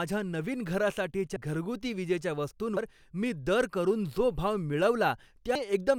माझ्या नवीन घरासाठीच्या घरगुती विजेच्या वस्तूंवर मी दर करून जो भाव मिळवला त्याने एकदम